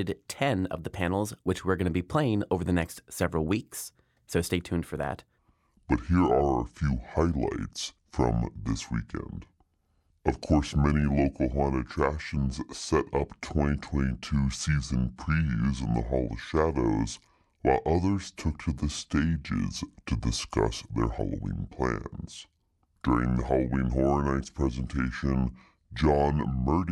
10 of the panels, which we're going to be playing over the next several weeks, so stay tuned for that. But here are a few highlights from this weekend. Of course, many local haunted attractions set up 2022 season previews in the Hall of Shadows, while others took to the stages to discuss their Halloween plans. During the Halloween Horror Nights presentation, John Murdy